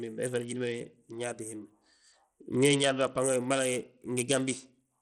hemma. Hed ma, hedi fana nyaate hemma, ndi nyaanti mo a gbango mboli, ngi gambi.